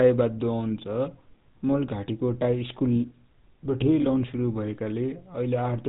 टाइ बाद्दु आउन्छ । मुइले घाटी को टाइ स्कुल बठे लौनु सुरु भ​एकाले ऐले आठ